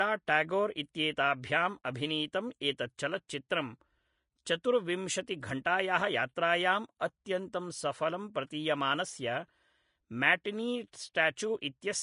शर्मिळाट्यागोर् इत्येताभ्याम् अभिनीतम् एतत् चलच्चित्रं चतुर्विंशतिघण्टायाः यात्रायां अत्यन्तं सफलं प्रतीयमानस्य म्याटिनीस्टाच्यु इत्यस्य